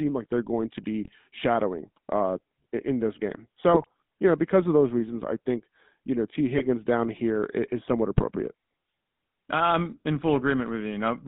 like they're going to be shadowing uh, in this game. So, you know, because of those reasons, I think, you know, Tee Higgins down here is somewhat appropriate. I'm in full agreement with you. Now,